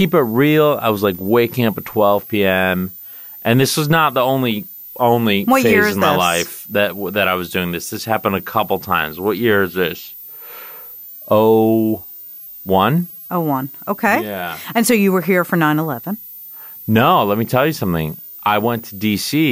keep it real. I was like waking up at 12 p.m. And this was not the only only what phase in my this? life that that I was doing this. This happened a couple times. What year is this? Oh, one. Oh, one. Okay. Yeah. And so you were here for 9 11? No, let me tell you something. I went to DC